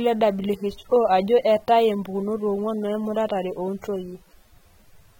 le WHO ajo eetai impukunot ong'wan emuratare oontoyie